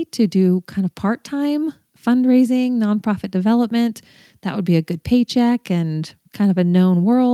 to do kind of part time fundraising, nonprofit development. That would be a good paycheck and kind of a known world.